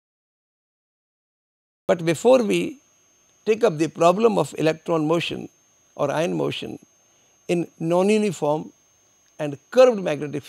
fields. But before we take up the problem of electron motion or ion motion in non-uniform and curved magnetic